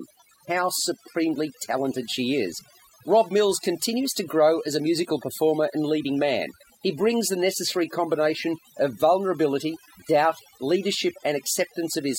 How supremely talented she is. Rob Mills continues to grow as a musical performer and leading man. He brings the necessary combination of vulnerability, doubt, leadership, and acceptance of his